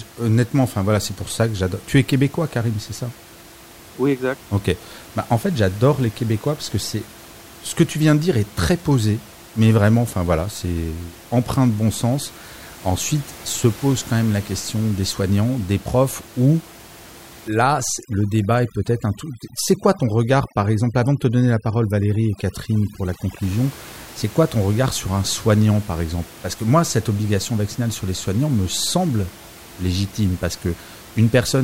honnêtement, enfin voilà, c'est pour ça que j'adore. Tu es québécois, Karim, c'est ça Oui, exact. Ok. Bah, en fait, j'adore les Québécois parce que c'est ce que tu viens de dire est très posé, mais vraiment, enfin voilà, c'est empreint de bon sens. Ensuite, se pose quand même la question des soignants, des profs, où là, le débat est peut-être un tout. C'est quoi ton regard, par exemple, avant de te donner la parole, Valérie et Catherine, pour la conclusion, c'est quoi ton regard sur un soignant, par exemple Parce que moi, cette obligation vaccinale sur les soignants me semble légitime, parce que une personne